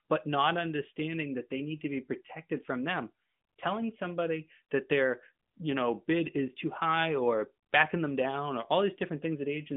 but not understanding that they need to be protected from them. Telling somebody that their, you know, bid is too high or backing them down or all these different things that agents